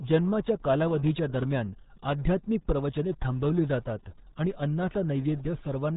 जन्माच्या कालावधीच्या दरम्यान, आध्यात्मिक प्रवचने थांबवली जातात आणि अन्नाचा नैवेद्य सर्वांना